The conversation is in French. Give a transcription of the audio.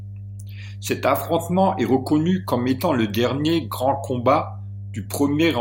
Cet affrontement est reconnu comme étant le dernier grand combat du Premier